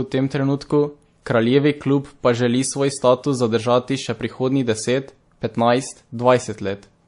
v tem trenutku, kraljevi klub pa želi svoj status zadržati še prihodnjih deset, petnajst, dvajset let.